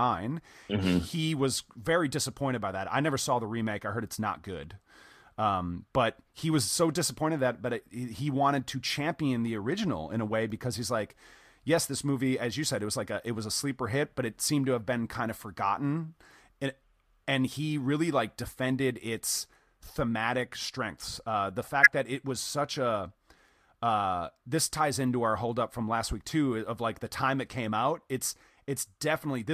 Mm-hmm. He was very disappointed by that. I never saw the remake. I heard it's not good. Um, but he was so disappointed that, but it, he wanted to champion the original in a way because he's like, yes, this movie, as you said, it was like a it was a sleeper hit, but it seemed to have been kind of forgotten, and and he really like defended its thematic strengths. Uh, the fact that it was such a uh, this ties into our holdup from last week too of like the time it came out. It's it's definitely this